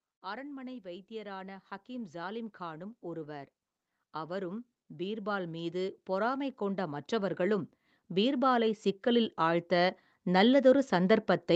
அரண்மனை வைத்தியரான, ஹகீம் ஜாலிம்கானும், ஒருவர் அவரும் பீர்பால் மீது பொறாமை கொண்ட மற்றவர்களும், பீர்பாலை சிக்கலில் ஆழ்த்த நல்லதொரு சந்தர்பத்தை,